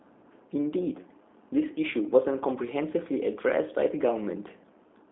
indeed this issue wasn't comprehensively addressed by the government